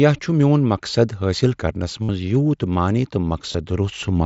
چھ میون مقصد حٲصل کرنس منٛز یوٗت معنے تہٕ مقصد روٚس